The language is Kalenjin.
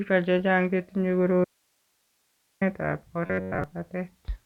Biko chechang' chetinye koroi ng'uruketab oretab batet .